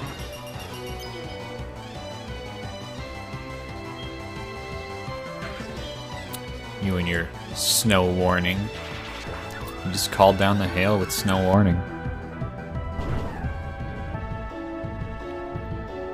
You and your snow warning. You just called down the hail with snow warning.